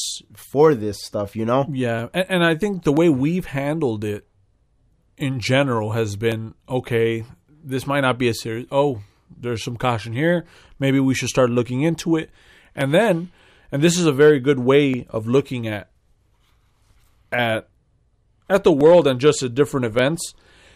for this stuff you know yeah and, and i think the way we've handled it in general has been okay this might not be a serious. Oh, there's some caution here. Maybe we should start looking into it. And then, and this is a very good way of looking at at at the world and just at different events.